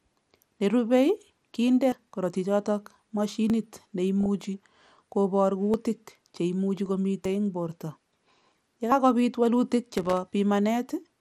Nerubei, kinde korotichoto mashinit neimuchi kobor kutik cheimuchi komi eng borto. Yekakobit wolutik chebo pimanet,